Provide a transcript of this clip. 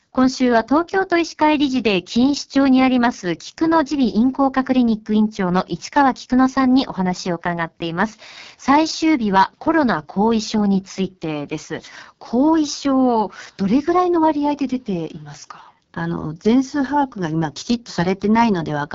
今週は東京都医師会理事で錦糸町にあります菊野耳鼻咽喉科クリニック院長の市川菊野さんにお話を伺っています。最終日はコロナ後遺症についてです。後遺症、どれぐらいの割合で出ていますかあの全数把握が今きちっとされてないのでわか